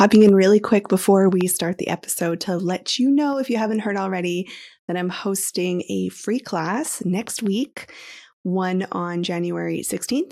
popping in really quick before we start the episode to let you know, if you haven't heard already, that I'm hosting a free class next week one on January 16th